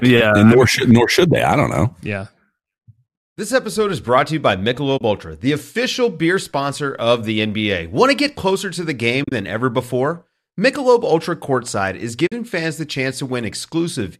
Yeah. And nor should nor should they. I don't know. Yeah. This episode is brought to you by Michelob Ultra, the official beer sponsor of the NBA. Want to get closer to the game than ever before? Michelob Ultra Courtside is giving fans the chance to win exclusive